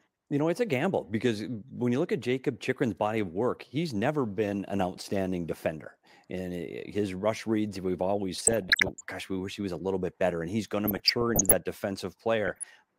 You know, it's a gamble because when you look at Jakob Chychrun's body of work, he's never been an outstanding defender. And his rush reads, we've always said, oh, gosh, we wish he was a little bit better. And he's going to mature into that defensive player.